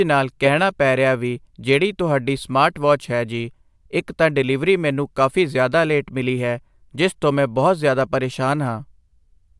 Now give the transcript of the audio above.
ਨਾਲ ਕਹਿਣਾ ਪੈ ਰਿਹਾ ਵੀ ਜਿਹੜੀ ਤੁਹਾਡੀ ਸਮਾਰਟ ਵੌਚ ਹੈ ਜੀ ਇੱਕ ਤਾਂ ਡਿਲੀਵਰੀ ਮੈਨੂੰ ਕਾਫੀ ਜ਼ਿਆਦਾ ਲੇਟ ਮਿਲੀ ਹੈ ਜਿਸ ਤੋਂ ਮੈਂ ਬਹੁਤ ਜ਼ਿਆਦਾ ਪਰੇਸ਼ਾਨ ਹਾਂ।